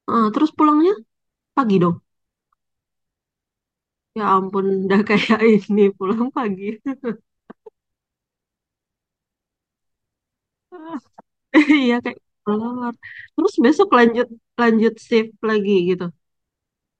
eh, terus pulangnya pagi dong. Ya ampun, udah kayak ini pulang pagi. Iya kayak keluar. Terus besok lanjut lanjut shift lagi gitu.